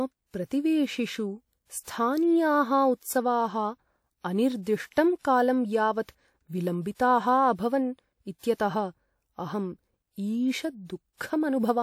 प्रतिवेशिषु स्थानीयाः उत्सवाः अनिर्दिष्टं कालं यावत् विलम्बिताः अभवन् इत्यतः अहम् ईषत् दुःखम् अनुभवामि।